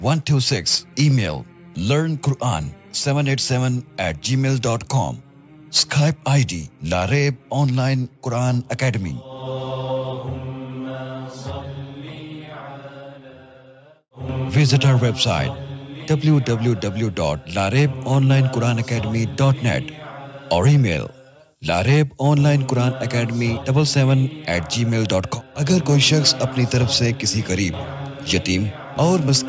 126, email learnquran787 at gmail.com. Skype ID Lareb Online Quran Academy. Visit our website www.larebonlinequranacademy.net or email Lareb online Quran academy double seven eight Gmail dot com अगर कोई शख्स अपनी तरफ से किसी गरीब यतीम और मस्किन